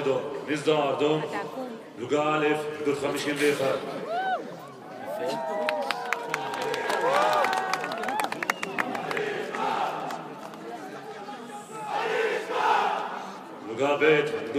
לדום, מסדר דום, פלוגה א', גדוד 51. פלוגה ב', גדוד